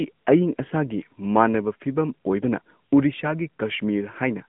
ꯑꯌꯤꯡ ꯑꯁꯥꯒꯤ ꯃꯥꯅꯕ ꯐꯤꯚꯝ ꯑꯣꯏꯕꯅ ꯑꯣꯔꯤꯁꯥꯒꯤ ꯀꯁꯃꯤꯔ ꯍꯥꯏꯅ